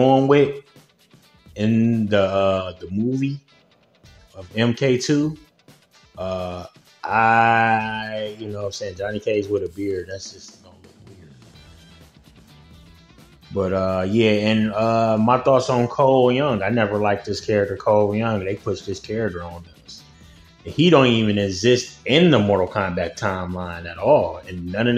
going with in the uh, the movie of MK2. Uh, I you know I'm saying Johnny Cage with a beard. That's just but uh, yeah, and uh, my thoughts on Cole Young. I never liked this character, Cole Young. They pushed this character on us. he don't even exist in the Mortal Kombat timeline at all, and none of